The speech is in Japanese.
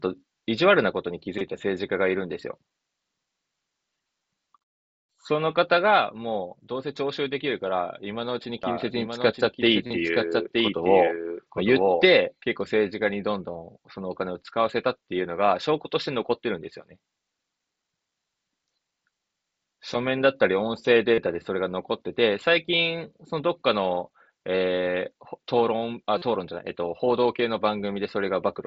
と意地悪なことに気づいた政治家がいるんですよ。その方がもうどうせ徴収できるから今のうちに近接に使っちゃっていいっていうことを言って結構政治家にどんどんそのお金を使わせたっていうのが証拠として残ってるんですよね。書面だったり音声データでそれが残ってて、最近、そのどっかの、えー討論、あ、討論じゃない、えっと、報道系の番組でそれが暴露